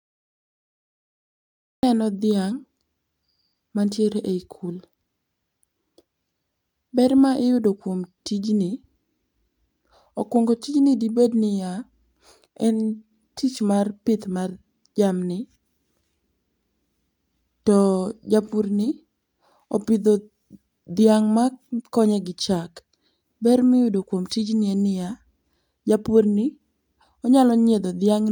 aneno dhiang' mantiere e i kul. Ber ma iyudo kuom tijni, okuongo tijni dibed niya, en tich mar pith mar jamni to japurni opidho dhiang' makonye gi chak. Ber miyudo kuom tijni en niya, japurni onyalo nyiedho dhiang'ni